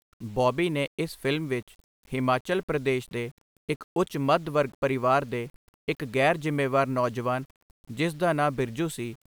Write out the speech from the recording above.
ਬੌਬੀ ਨੇ ਇਸ ਫ਼ਿਲਮ ਵਿੱਚ ਹਿਮਾਚਲ ਪ੍ਰਦੇਸ਼ ਦੇ ਇੱਕ ਉੱਚ ਮੱਧ ਵਰਗ ਪਰਿਵਾਰ ਦੇ ਇੱਕ ਗੈਰ ਜ਼ਿੰਮੇਵਾਰ ਨੌਜਵਾਨ ਜਿਸ ਦਾ ਨਾਂ ਬਿਰਜੂ ਸੀ